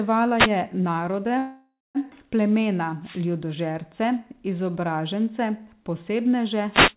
je narode, plemena, ljudožerce, izobražence, posebneže,